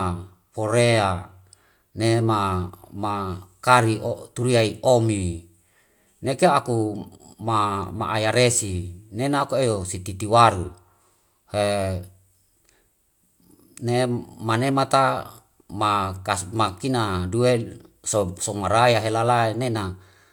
korea nema kari turi ai omi neke aku ma ayaresi nena aku eho sititiwaru he manemata makina due somaraya hela lae nena